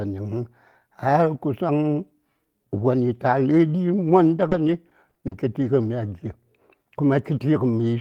həŋ har kusan vonni ta lədi monda ŋəni mitə kittan mia gigəni kuma kitti gən mə